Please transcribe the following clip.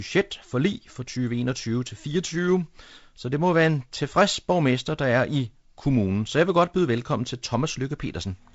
budget for lige for 2021 til 24. Så det må være en tilfreds borgmester, der er i kommunen. Så jeg vil godt byde velkommen til Thomas Lykke Petersen.